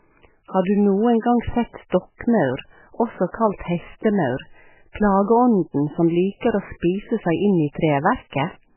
Har du noen gang sett stokkmaur, også kalt hestemaur, plageånden som liker å spise seg inn i treverket?